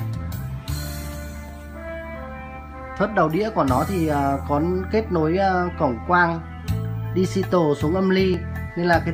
Thất đầu đĩa của nó thì à, có kết nối à, cổng quang digital xuống âm ly nên là cái